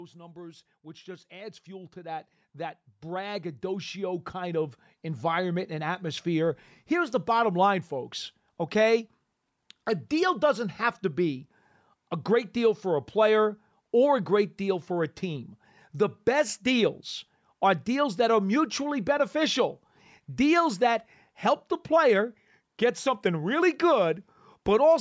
those numbers, which just adds fuel to that that braggadocio kind of environment and atmosphere. Here's the bottom line, folks. Okay, a deal doesn't have to be a great deal for a player or a great deal for a team. The best deals are deals that are mutually beneficial, deals that help the player get something really good, but